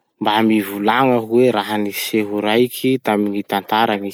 Mba mivolagna hoe raha-niseho raiky tamy gny tantaran'i